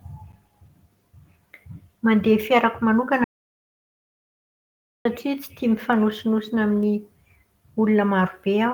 Mandeha fiarako manokana satria tsy tia mifanosonosona amin'ny olona marobe